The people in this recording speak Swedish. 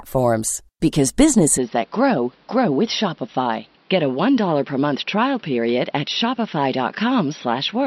platforms because businesses that grow grow with Shopify. Get a $1 per month trial period at shopify.com/work.